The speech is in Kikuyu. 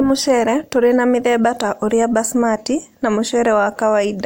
mũcere, tũrĩ na mĩthemba ta ũrĩa basmati, na mũcere wa kawainda.